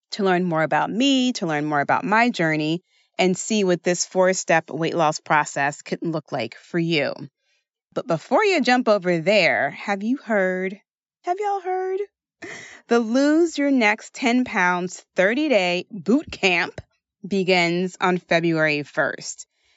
to learn more about me, to learn more about my journey, and see what this four step weight loss process could look like for you. But before you jump over there, have you heard? Have y'all heard? The Lose Your Next 10 Pounds 30 Day Boot Camp begins on February 1st.